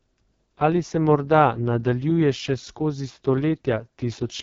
Ali se morda nadaljuje še skozi stoletja,